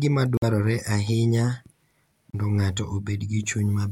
gima dwarore ahinya mondo ng’ato obed gi chuny